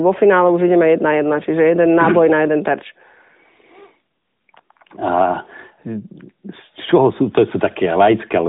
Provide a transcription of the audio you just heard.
Vo finále už ideme jedna jedna, čiže jeden náboj na jeden terč. A z čoho sú, to sú také laické